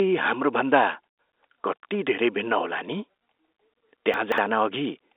हाम्रोभन्दा कति धेरै भिन्न होला नि? त्यहाँ जानअघि